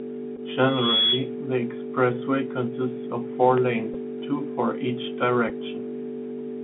Generally the expressway consists of four lanes, two for each direction.